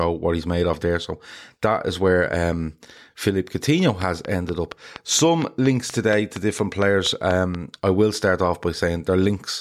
what he's made of there. So that is where um, Philip Coutinho has ended up. Some links today to different players. Um, I will start off by saying they're links.